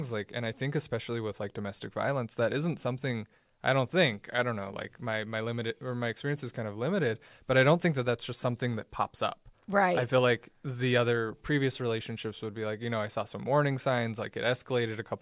like and I think especially with like domestic violence that isn't something I don't think I don't know like my my limited or my experience is kind of limited, but I don't think that that's just something that pops up. Right. I feel like the other previous relationships would be like, you know, I saw some warning signs, like it escalated a couple